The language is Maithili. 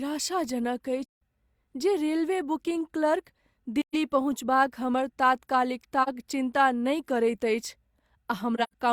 निराशाजनक अछि जे रेलवे बुकिङ्ग क्लर्क दिल्ली पहुँचबाक हमर तात्कालिकताक चिन्ता नहि करैत अछि आ हमरा